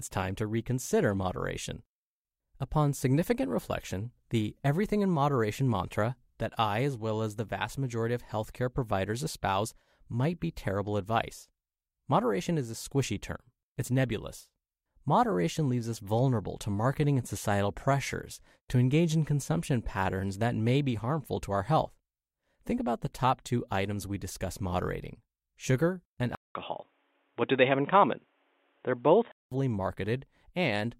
it's time to reconsider moderation. Upon significant reflection, the everything in moderation mantra that I, as well as the vast majority of healthcare providers, espouse might be terrible advice. Moderation is a squishy term, it's nebulous. Moderation leaves us vulnerable to marketing and societal pressures to engage in consumption patterns that may be harmful to our health. Think about the top two items we discuss moderating sugar and alcohol. What do they have in common? They're both heavily marketed and